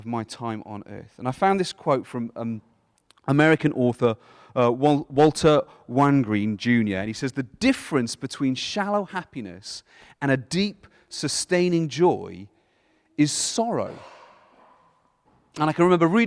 my time on earth. And I found this quote from um, American author uh, Wal- Walter Wangerin Jr., and he says, The difference between shallow happiness and a deep, sustaining joy is sorrow. And I can remember reading